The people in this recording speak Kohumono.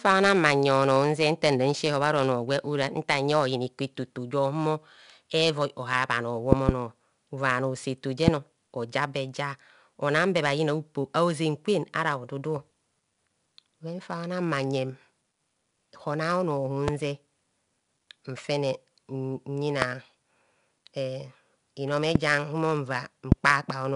fa bhona nye onor unze ntana nsi eho ara onor gwe ora ntanye oyina ikor etoto je voi ohar bhano owomono ova bhanor ose eto jeno oja be eja ona be wayina bhupo a'ozen kwen ara hodudu, bhoven fabhona mma yen hona onor mmaunzep nfene nyina e inome ja nhumo nva mkpakpa onor